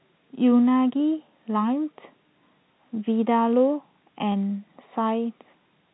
Unagi Lamb Vindaloo and Saagt